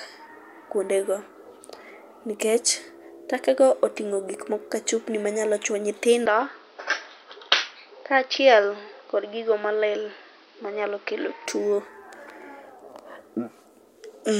kuondego nikech takago oting'o chupni ma nyalo chuoyo nyithindo kaachiel kod gigo molil manyalo kelo tuo.